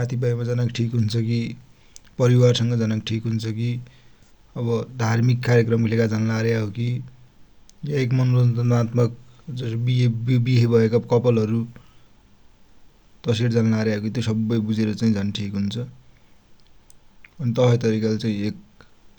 साथिभाइमा झानाकी ठिक हुन्छ कि, परिवार संग झानाकी ठिक हुन्छ कि, अव धार्मीक कार्यक्रमकिलेखा झानलार्या हौ कि, एक मनोरञ्जनात्म जसो विहे भयाका कपलहरु तसेर झानलार्याहौकि तो सव वुझिबटी झानु ठिक हुन्छ । तसै तरिकाले एक